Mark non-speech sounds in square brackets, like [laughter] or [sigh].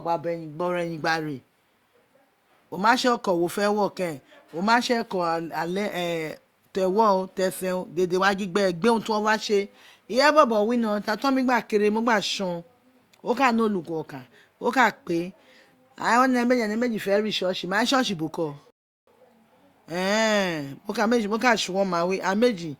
gna gbeyin gna re o ma tse oko o fe wo keren o ma tse oko ale [hesitation] tewo o tesen o dede wa gin gbere gbe urun ti wo wa tse ireye bobo wino ti oton mi gna kere mo ka tson [noise] o ka ne olukun oku o ka kpe ain ene mefi fe re church ma church boko [noise] [hesitation] moka tson oma we aghan meji